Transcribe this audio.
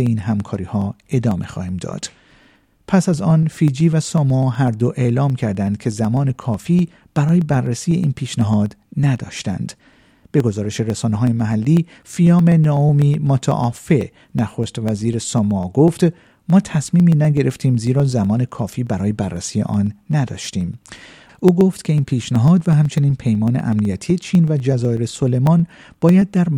این همکاری ها ادامه خواهیم داد. پس از آن فیجی و ساما هر دو اعلام کردند که زمان کافی برای بررسی این پیشنهاد نداشتند. به گزارش رسانه های محلی فیام ناومی متعافه نخست وزیر ساموا گفت ما تصمیمی نگرفتیم زیرا زمان کافی برای بررسی آن نداشتیم او گفت که این پیشنهاد و همچنین پیمان امنیتی چین و جزایر سلیمان باید در